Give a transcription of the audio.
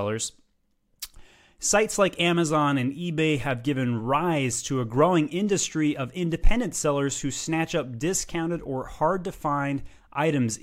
sellers. Sites like Amazon and eBay have given rise to a growing industry of independent sellers who snatch up discounted or hard to find items